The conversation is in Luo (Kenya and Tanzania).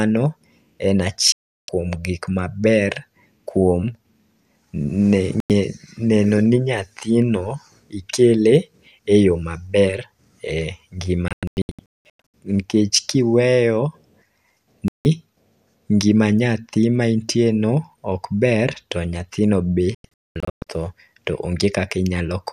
mano en achiel kuom gik maber kuom neno ni nyathino ikele e yo maber e ngimani. Nikech kiweyo ni ngima nyathi ma intie no okber, to nyathino be nyalo tho to onge kaka inyalo